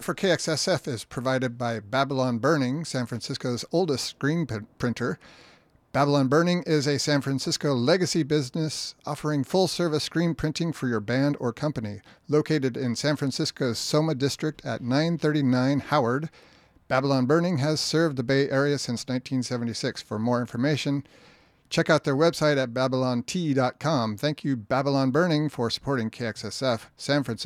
for KXSF is provided by Babylon Burning, San Francisco's oldest screen p- printer. Babylon Burning is a San Francisco legacy business offering full service screen printing for your band or company. Located in San Francisco's Soma District at 939 Howard, Babylon Burning has served the Bay Area since 1976. For more information, Check out their website at babylontea.com. Thank you, Babylon Burning, for supporting KXSF, San